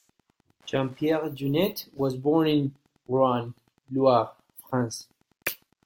Jean-Pierre Jeunet was born in Roanne, Loire, France.